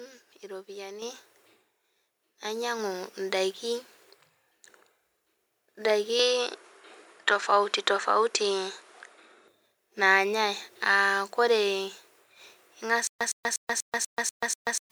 iropiyiani nainyangu ndakini tofauti tofauti nanyae aa ingasa ndakini